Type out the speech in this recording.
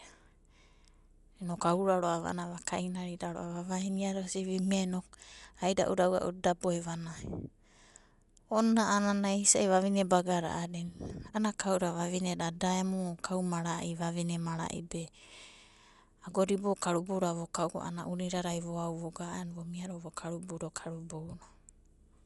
inoku auea ro'ava a'ana vakainarida ro'a vavaina iada osi vimia inoku aida'uda aua'uda eda boe vanai ona a'anana isa'i vavaine bagada a'adina a'ana kauda vavineda da emu kau mara'i vavaine mara'i be agoda iboudadai karubou vokau a'ana unidadai voau voga a'aen vakarubou da karuboudo.